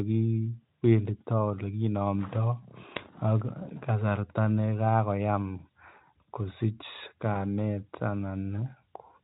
olekipendito, olekinamndo ak kasarta ne kakoyam kosich kamet anan